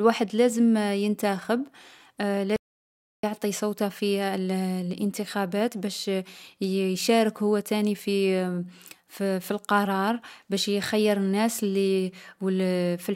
الواحد لازم ينتخب يعطي صوته في الـ الانتخابات باش يـ يشارك هو تاني في فـ في القرار باش يخيّر الناس لي يـ و الـ في